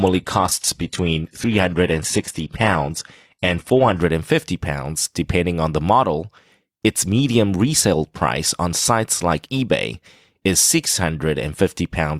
normally costs between 360 pounds and 450 pounds depending on the model, its medium resale price on sites like eBay is 650 pounds